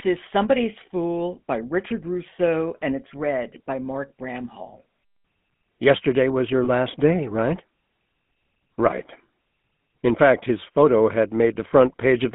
is Somebody's Fool by Richard Russo, and it's read by Mark Bramhall. Yesterday was your last day, right? Right. In fact, his photo had made the front page of